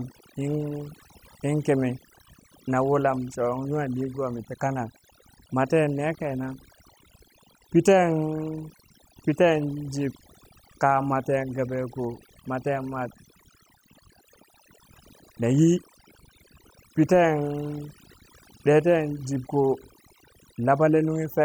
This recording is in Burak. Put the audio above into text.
in in kimi na wulam shokung nwa nigomi ti kanak maten ne kenan piten piten jib kaa maten gabe ko matenmat nayi piten ɗe ten jib ko laɓale nunghi fek